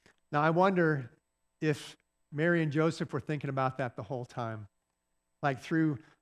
Now, I wonder if Mary and Joseph were thinking about that the whole time. Like through